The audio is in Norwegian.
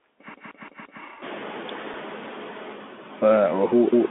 Og hun